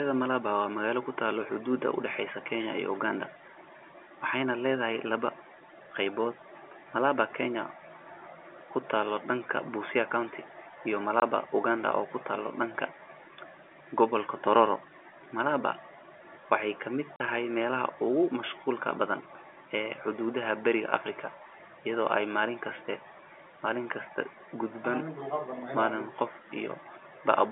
Malaba wa magala kutaalo xududa u daxeysa kenya iyo Uganda. waxayna leedahay laba qeybood Malaba Kenya kutaalo danka Busia county iyo Malaba Uganda oo kutaalo danka gobolka Tororo. Malabar waxay ka mid tahay meelaha ogu mashquulka badhan ee xududaha beriga Africa iyadoo aay Malin kaste Malin kista gudban badan qof iyo la